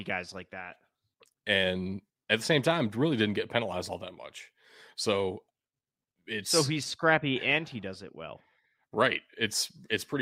guys like that. And at the same time, really didn't get penalized all that much. So it's so he's scrappy and he does it well. Right. It's it's pretty